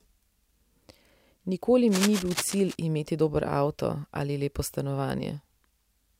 Nikoli mi ni bil cilj imeti dober avto ali lepo stanovanje.